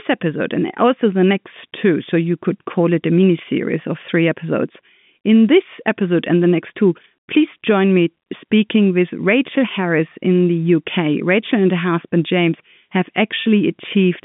episode and also the next two, so you could call it a mini series of three episodes. In this episode and the next two, please join me speaking with Rachel Harris in the UK. Rachel and her husband James have actually achieved